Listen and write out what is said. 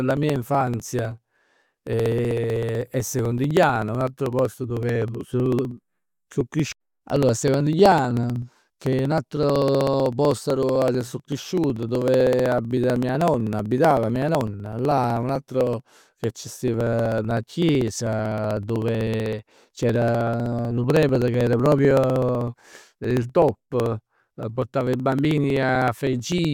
della mia infanzia è Secondigliano, un altro posto dove so, so creciuto. Allor a Secondigliano, che è n'altro posto arò so cresciuto, dove abita mia nonna, abitava mia nonna là. Un altro che ci stev 'na chiesa dove c'era nu prevt che era proprio il top. Portava i bambini a fa 'e gite,